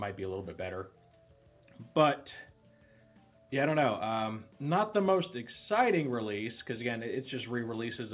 might be a little bit better. But yeah, I don't know. Um, not the most exciting release, because again, it's just re releases